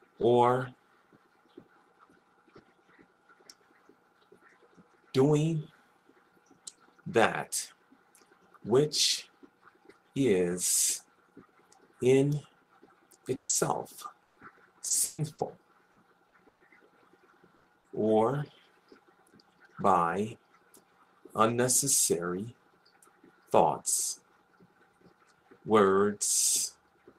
or doing that which is in itself sinful or by unnecessary thoughts, words,